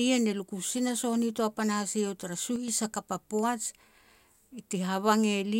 nien, elia ku sinasoh nitoa panahas eiau tara suhis hakap a poaj, ti habang elia,